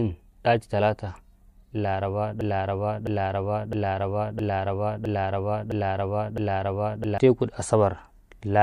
ɗaci talata, laraba, teku asabar,